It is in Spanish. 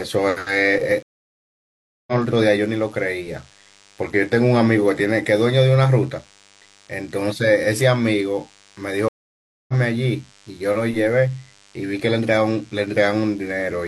Eso, es- eh, eh, el otro día, yo ni lo creía. Porque yo tengo un amigo que tiene, que es dueño de una ruta. Entonces ese amigo me dijo, llévame allí. Y yo lo llevé y vi que le entregaban le entregaban un dinero.